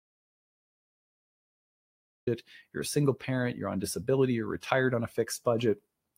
budget, you're a single parent, you're on disability, you're retired on a fixed budget,